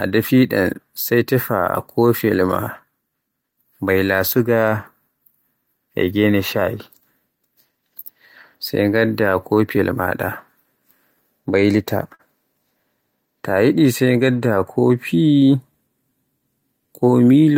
defi sey tefa kofiyel maa mbayla suga e gene caay. Sai ngadda cokaliyel maaɗa mbaylita ta yiɗi sey ngàta kofi, ko Milo,